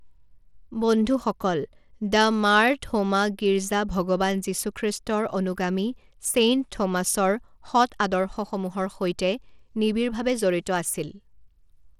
বন্ধুসকল, দ্য মাৰ থোমা গিৰ্জা ভগৱান যীশুখ্ৰীষ্ট্ৰৰ অনুগামী ছেইণ্ট থোমাছৰ সৎ আদৰ্শসমূহৰ সৈতে নিবিড়ভাৱে জড়িত আছিল।